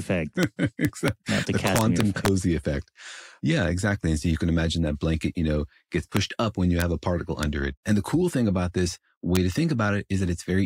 effect. exactly. the, the quantum effect. cozy effect. Yeah, exactly. And so you can imagine that blanket, you know, gets pushed up when you have a particle under it. And the cool thing about this way to think about it is that it's very